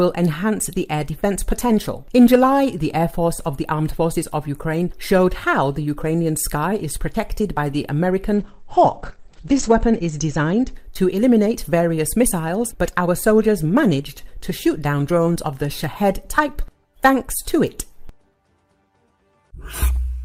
will enhance the air defense potential. In July, the Air Force of the Armed Forces of Ukraine showed how the Ukrainian sky is protected by the American Hawk this weapon is designed to eliminate various missiles, but our soldiers managed to shoot down drones of the Shahed type thanks to it.